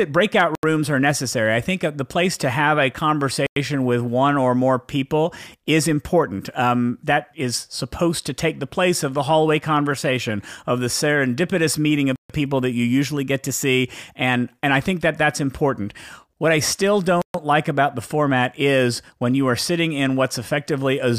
that breakout rooms are necessary. I think the place to have a conversation with one or more people is important. Um, that is supposed to take the place of the hallway conversation, of the serendipitous meeting of people that you usually get to see. And, and I think that that's important. What I still don't like about the format is when you are sitting in what's effectively a